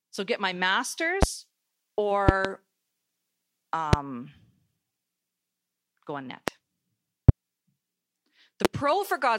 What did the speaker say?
So get my master's or um, go on net. The pro for God's